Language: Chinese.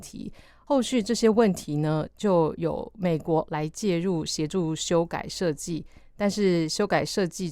题。后续这些问题呢，就有美国来介入协助修改设计。但是修改设计